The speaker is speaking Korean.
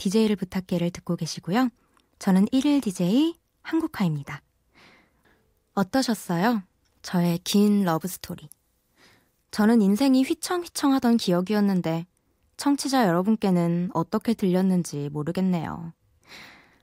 DJ를 부탁해를 듣고 계시고요. 저는 1일 DJ 한국화입니다. 어떠셨어요? 저의 긴 러브 스토리. 저는 인생이 휘청휘청하던 기억이었는데 청취자 여러분께는 어떻게 들렸는지 모르겠네요.